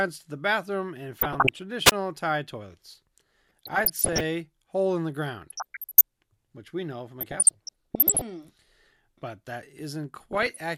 to the bathroom and found the traditional Thai toilets. I'd say hole in the ground, which we know from a castle. Mm. But that isn't quite